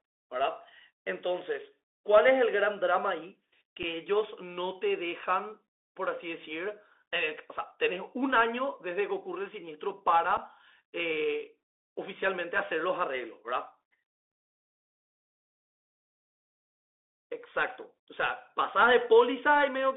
¿verdad? Entonces, ¿cuál es el gran drama ahí? Que ellos no te dejan, por así decir, en el, o sea, tenés un año desde que ocurre el siniestro para eh, oficialmente hacer los arreglos, ¿verdad? Exacto. O sea, pasás de póliza y medio